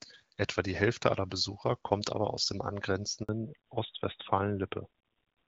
Etwa die Hälfte aller Besucher kommt aber aus dem angrenzenden Ostwestfalen-Lippe.